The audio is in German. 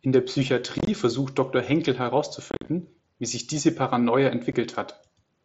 In der Psychatrie versucht Doktor Henkel herauszufinden, wie sich diese Paranoia entwickelt hat.